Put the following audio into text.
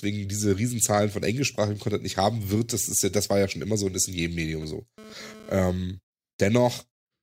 deswegen diese Riesenzahlen von englischsprachigem Content nicht haben wird, das ist ja, das war ja schon immer so und ist in jedem Medium so. Ähm, dennoch